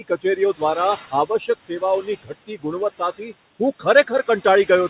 કચેરીઓ દ્વારા આવશ્યક સેવાઓની ઘટતી ગુણવત્તાથી હું ખરેખર કંટાળી ગયો